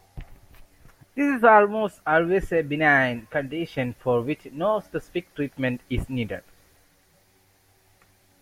This is almost always a benign condition for which no specific treatment is needed.